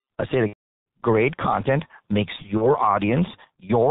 i say it Great content makes your audience your